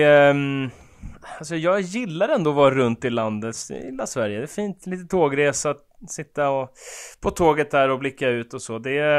är, mm, alltså jag gillar ändå att vara runt i landet. Jag gillar Sverige. Det är fint, lite tågresa, sitta och, på tåget där och blicka ut och så. Det